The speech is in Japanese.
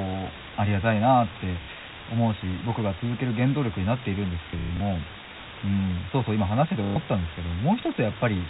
こうありがたいなって思うし僕が続ける原動力になっているんですけれども、うん、そうそう今話しててったんですけどもう一つやっぱり